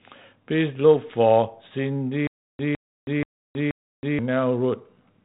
please look for Cyndi Canal Road